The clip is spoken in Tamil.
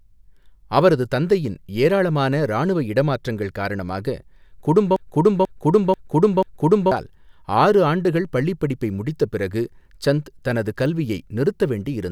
அவரது தந்தையின் ஏராளமான இராணுவ இடமாற்றங்கள் காரணமாக, குடும்பம் ஆறு ஆண்டுகள் பள்ளிப் படிப்பை முடித்த பிறகு சந்த் தனது கல்வியை நிறுத்த வேண்டியிருந்தது.